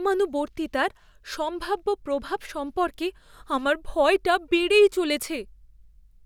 নিয়মানুবর্তিতার সম্ভাব্য প্রভাব সম্পর্কে আমার ভয়টা বেড়েই চলেছে।